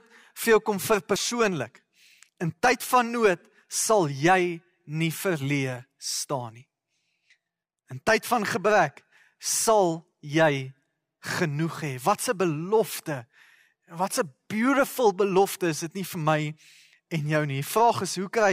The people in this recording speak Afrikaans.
dit vir jou kom vir persoonlik. In tyd van nood sal jy nie verleë staan nie. In tyd van gebrek sal jy genoeg hê. Wat 'n belofte. Wat 'n beautiful belofte is dit nie vir my en jou nie. Die vraag is hoe kry